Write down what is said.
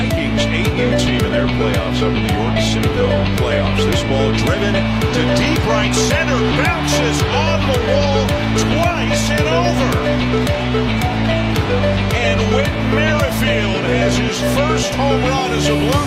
Vikings eight-year team in their playoffs up in the York Citadel playoffs. This ball driven to deep right center, bounces on the wall twice and over. And Whit Merrifield has his first home run as a Blue